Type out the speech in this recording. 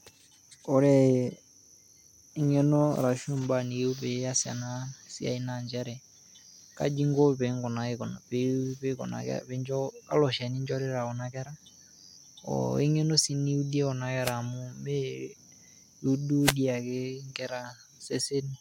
Ore ing'eno arashu imbaa niyeu pias ana siaai naa inchere kaji inko pe, kalo lsheni inchorita kuna kerra oong'eno sii niudie kuna kerra amuu mee iudiudi ake inkerra sesen